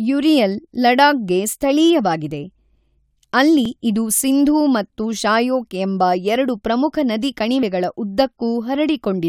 Uriel ಲಡಾಖ್‌ಗೆ ಸ್ಥಳೀಯವಾಗಿದೆ, ಅಲ್ಲಿ ಇದು ಸಿಂಧೂ ಮತ್ತು ಶಾಯೋಕ್ ಎಂಬ ಎರಡು ಪ್ರಮುಖ ನದಿ ಕಣಿವೆಗಳ ಉದ್ದಕ್ಕೂ ಹರಡಿಕೊಂಡಿದೆ.